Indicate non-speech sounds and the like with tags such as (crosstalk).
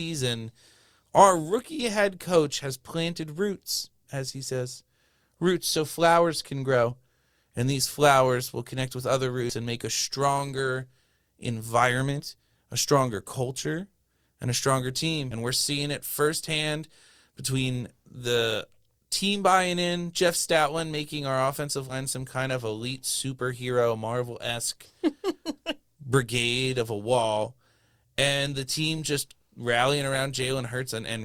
season, our rookie head coach has planted roots, as he says, roots so flowers can grow. And these flowers will connect with other roots and make a stronger environment, a stronger culture, and a stronger team. And we're seeing it firsthand between the team buying in, Jeff Stoutland making our offensive line some kind of elite superhero, Marvel esque (laughs) brigade of a wall, and the team just rallying around Jalen Hurts and, and